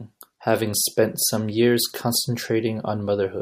having spent some years concentrating on motherhood.